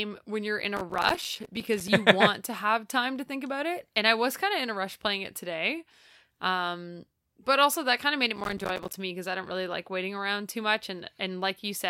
when you're in a rush because you want to have time to think about it. And I was kind of in a rush playing it today. Um, but also that kind of made it more enjoyable to me because I don't really like waiting around too much and and like you said,